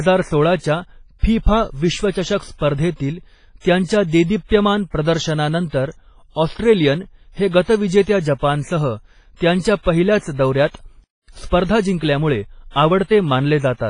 हजार सोळाच्या फिफा विश्वचषक स्पर्धेतील त्यांच्या देदीप्यमान प्रदर्शनानंतर, ऑस्ट्रेलियन हे गतविजेत्या जपानसह, त्यांच्या पहिल्याच दौऱ्यात स्पर्धा जिंकल्यामुळे आवडते मानले जातात.